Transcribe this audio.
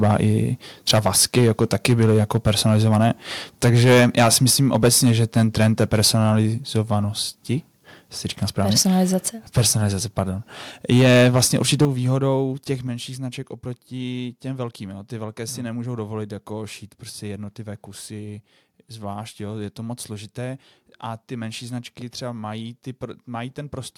třeba i třeba vasky jako taky byly jako personalizované. Takže já si myslím obecně, že ten trend té personalizovanosti, si říkám správně. Personalizace. Personalizace, pardon. Je vlastně určitou výhodou těch menších značek oproti těm velkým. Jo. Ty velké si no. nemůžou dovolit jako šít prostě jednotlivé kusy zvlášť, jo. je to moc složité a ty menší značky třeba mají, ty, mají ten prostor,